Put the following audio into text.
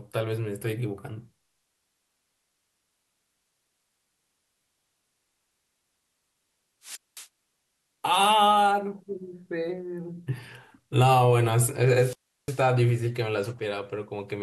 tal vez me estoy equivocando. ¡Ah! No puede ser. No, bueno, es- es- difícil que me la supiera, pero como que